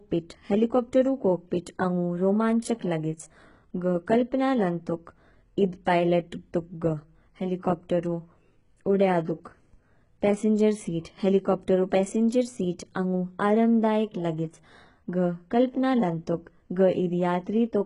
कोकपीट, हेलिकॉपटरउ कोकपीट आंगु रोमांचक लागेच, ग कलपना लानतौक ईद पायलेट तुक ग, हेलिकॉपटरउ उडयातुक। पैसेंजर सीट, हेलिकॉपटरउ पैसेंजर सीट आंगु आरामदायक लागेच, ग कल्पना लानतौक ग ईद यात्री तौक